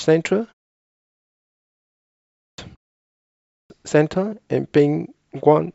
Central Centre and Peng Nguan